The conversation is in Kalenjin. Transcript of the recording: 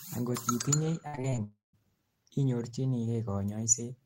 angot itinyei agengei, inyorjigei kanyoiset